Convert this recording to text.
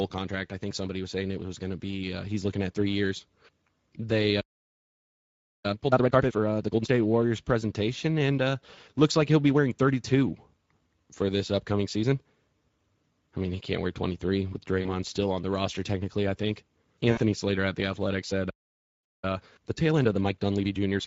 contract. I think somebody was saying it was going to be uh, he's looking at three years. They uh, pulled out the red carpet for uh, the Golden State Warriors presentation, and uh, looks like he'll be wearing 32 for this upcoming season. I mean, he can't wear 23 with Draymond still on the roster, technically, I think. Anthony Slater at The Athletic said uh, the tail end of the Mike Dunleavy Jr.'s